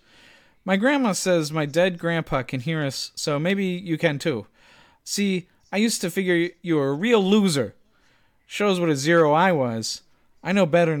My grandma says my dead grandpa can hear us, so maybe you can too. See, I used to figure you were a real loser. Shows what a zero I was. I know better